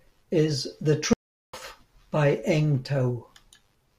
is "The Trade-Off" by Eng Tow.